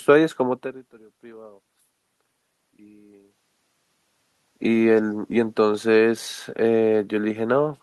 ahí es como territorio privado. Y, y, el, y entonces eh, yo le dije, no,